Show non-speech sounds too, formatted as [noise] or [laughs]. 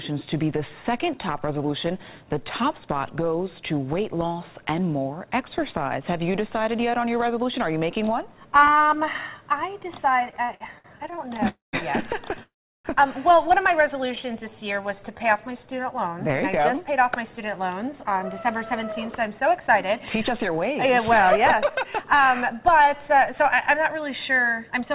to be the second top resolution. The top spot goes to weight loss and more exercise. Have you decided yet on your resolution? Are you making one? Um, I decide, I, I don't know yet. [laughs] um, well, one of my resolutions this year was to pay off my student loans. There you and go. I just paid off my student loans on December 17th, so I'm so excited. Teach us your ways. Yeah, well, [laughs] yes. um, but, uh, so I, am not really sure. I'm so